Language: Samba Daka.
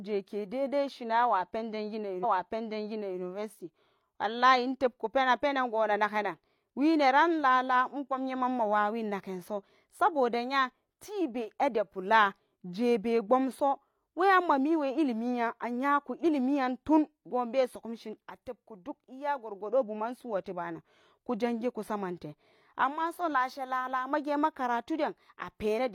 jike dedeshi nan iwapen jangina university, wallahi intepku pena penan go anaganan wineran ilala ingbom yeman mawausinnaken so saboda nya tibi ide pula jebe gbomso weyan mamiwe ilimiya a yaku ilimiyan tun gobe sogom shin atepku duk iya gorgodo bumman su a tobanan kujangi kusamente, ammasu lashe lalashe gema karatuden apena